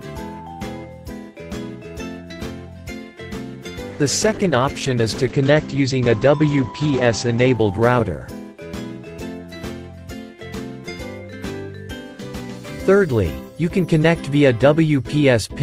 The second option is to connect using a WPS-enabled router. Thirdly, you can connect via WPS